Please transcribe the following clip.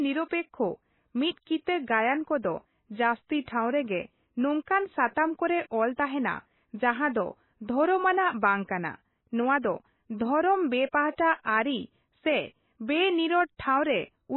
ᱱᱤᱨᱚᱯᱮᱠᱠᱷᱚ ᱢᱤᱫᱠᱤᱛᱟᱹ ᱜᱟᱭᱟᱱ ᱠᱚᱫᱚ ᱡᱟᱹᱥᱛᱤ ᱴᱷᱟᱶ ᱨᱮᱜᱮ ᱱᱚᱝᱠᱟᱱ ᱥᱟᱛᱟᱢ ᱠᱚᱨᱮ ᱚᱞ ᱛᱟᱦᱮᱱᱟ ᱡᱟᱸᱦᱟ ᱫᱚ ᱫᱷᱚᱨᱚᱢᱟᱱᱟᱜ ᱵᱟᱝ ᱠᱟᱱᱟ ᱼ ᱱᱚᱣᱟ ᱫᱚ ᱫᱷᱚᱨᱚᱢ ᱵᱮᱼᱯᱟᱦᱴᱟ ᱟᱹᱨᱤ ᱥᱮ ᱵᱮᱼᱱᱤᱨᱚᱲ ᱴᱷᱟᱶ ᱨᱮ